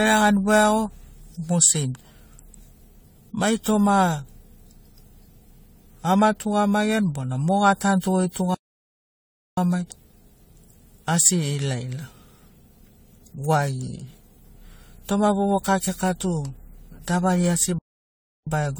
beragani boeago mo seim ting mai toma ama tugamagiani bona mo gatanto tugamagi asi ilaila gwagigi toma vovoka kika tu davari asi barego